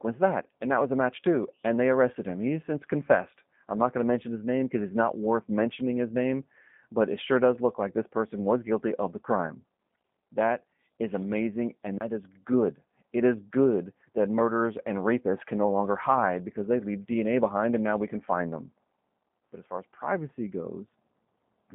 that. And that was a match too. And they arrested him. He has since confessed. I'm not going to mention his name because he's not worth mentioning his name, but it sure does look like this person was guilty of the crime. That is amazing and that is good. It is good that murderers and rapists can no longer hide because they leave DNA behind and now we can find them. But as far as privacy goes,